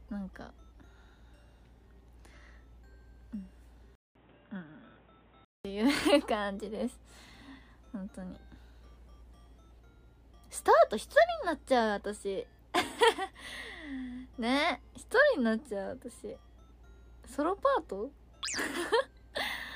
なんかうんうんっていう感じです本当にスタート一人になっちゃう私 ね一人になっちゃう私ソロパート